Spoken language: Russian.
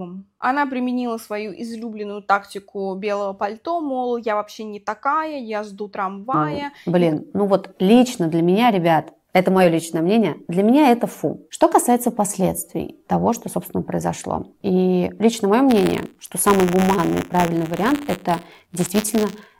Она применила свою излюбленную тактику белого пальто, мол, я вообще не такая, я жду трамвая. Блин, ну вот лично для меня, ребят, это мое личное мнение. Для меня это фу. Что касается последствий того, что, собственно, произошло. И лично мое мнение, что самый гуманный и правильный вариант – это действительно